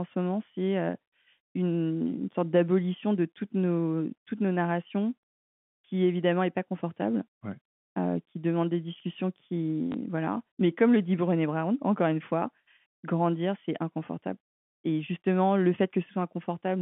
ce moment, c'est euh, une, sorte d'abolition de toutes nos, toutes nos narrations, qui évidemment n'est pas confortable, euh, qui demande des discussions qui. Voilà. Mais comme le dit Brené Brown, encore une fois, grandir, c'est inconfortable. Et justement, le fait que ce soit inconfortable